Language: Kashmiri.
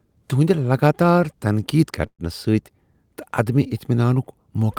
تہندِ لگاتار تنقید کرنہ سۭتۍ تہٕ عدم اطمینانک